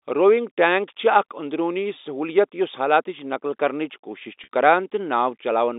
رووِٮٔنٛگ tank چھُ اکھ اندروٗنی سہولت یُس حالاتٕچ نقل کرنٕچ کوٗشش چھُ کران تہٕ ناو چلاوَن